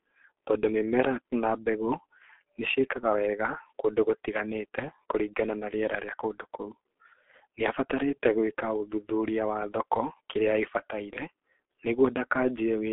Tondũ mĩmera na mbegũ nĩ ciĩkaga wega kũndũ gũtiganĩte kũringana na rĩera rĩa kũndũ kũu. Nĩ abatarĩte gwĩka ũthuthuria wa thoko kĩrĩa ĩbatairie nĩguo ndakanjie